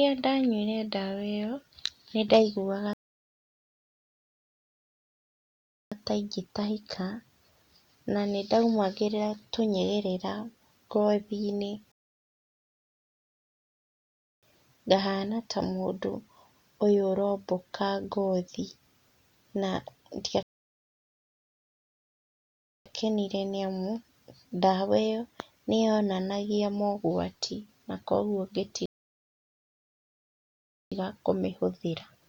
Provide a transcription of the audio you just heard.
ndanyuire ndawa ĩyo, nĩndaiguaga ta ingĩtahĩka, na nĩndaumagĩrĩra tũnyegerera ngothi-inĩ, ngahana ta mũndũ ũyũ ũromboka ngothi, na ndiakenire nĩamu, ndawa ĩyo, nĩyonanagia mogwati na koguo ngĩtiga kũmĩhũthĩra.